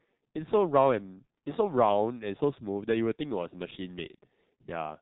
it's so round and it's so round and so smooth that you would think it was machine made ya